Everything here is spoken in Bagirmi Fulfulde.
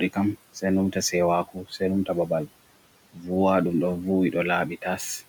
kam se nmta sewaku se numta vabal vuwadu ndo lamitas.